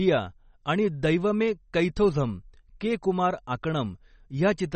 हदिया आणि दैवमे कैथोझम के.कुमार आकणम ह्या